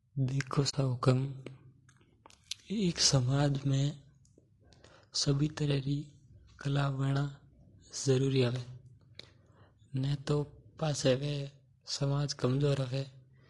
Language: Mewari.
एक समाज में सभी तरह री कला होवनी चाही जे नी तो वो समाज कमजोर हो जावे।